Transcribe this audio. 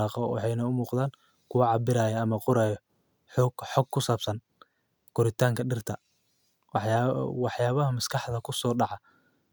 waraaqo waxayna u muuqdan kuwa cabirayo ama quraya xog xog ku saabsan koritaanka dhirta. Waxya waxyaabaha maskaxda ku soo dhaca